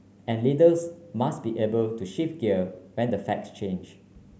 and leaders must be able to shift gear when the facts change